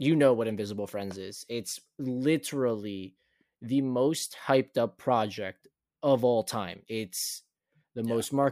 you know what Invisible Friends is. It's literally the most hyped up project of all time. It's the yeah. most